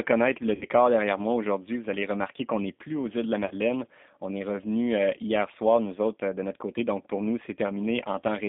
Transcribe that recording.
reconnaître le décor derrière moi aujourd'hui. Vous allez remarquer qu'on n'est plus aux îles de la Madeleine. On est revenu euh, hier soir, nous autres, euh, de notre côté. Donc, pour nous, c'est terminé en temps